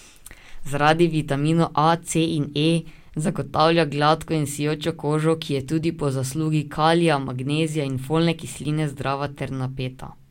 Zaradi vitaminov A, C in E zagotavlja gladko in sijočo kožo, ki je tudi po zaslugi kalija, magnezija in folne kisline zdrava ter napeta.